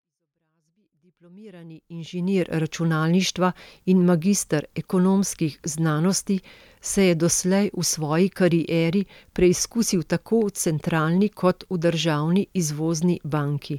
izobrazbi diplomirani inženir računalništva in magister ekonomskih znanosti, se je doslej v svoji karieri preizkusil tako v centralni, kot v državni izvozni banki.